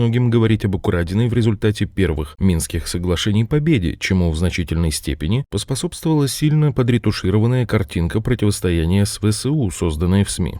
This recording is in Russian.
многим говорить об украденной в результате первых Минских соглашений победе, чему в значительной степени поспособствовала сильно подретушированная картинка противостояния с ВСУ, созданная в СМИ.